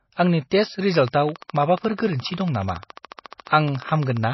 आंनि टेस्ट रिजाल्टआव माबाफोर गोरोन्थि दं नामा? आं हामगोन ना?